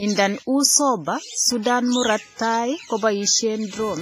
Idadan uy sober, Sudan Murat tai koboishen 'drones'.